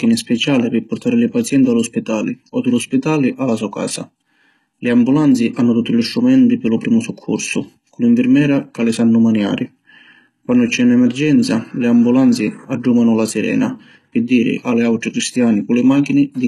speciali pi purtari li pazienti a lu spitali o di lu spitali a la so casa. Li ambulanzi hannu tutti li strumenti pi lu primu succursu cu li nfirmera ca li sannu maniari. Quannu c’è na emergenza, li ambulanzi addumanu la sirena pi diri a li autri cristiani cu li machini di